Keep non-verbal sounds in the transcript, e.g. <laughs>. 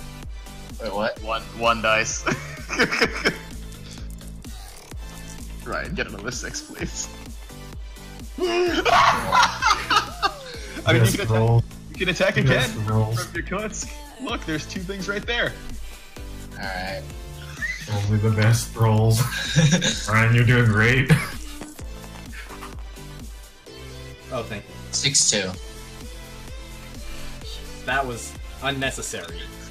what? One, one dice. <laughs> Ryan, get another six, please. <laughs> I mean, you can, attack, you can, attack, again from your cuts. Look, there's two things right there. Alright. Only the best rolls. <laughs> Ryan, you're doing great. Oh, thank you. 6 2. That was unnecessary.